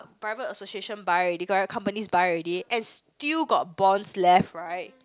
private associations buy already correct companies buy already and still got bonds left right